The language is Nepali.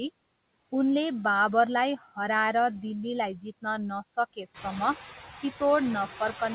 उनले बाबरलाई हराएर दिल्लीलाई जित्न नसकेसम्म चित्तोड नफर्कने